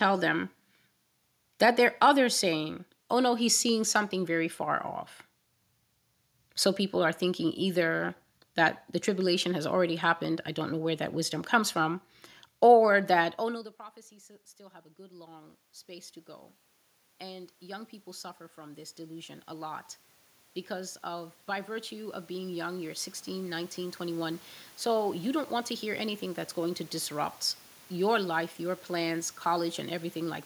tell them that their other saying, oh no, he's seeing something very far off. So people are thinking either that the tribulation has already happened, I don't know where that wisdom comes from, or that, oh no, the prophecies still have a good long space to go. And young people suffer from this delusion a lot because of by virtue of being young you're 16 19 21 so you don't want to hear anything that's going to disrupt your life your plans college and everything like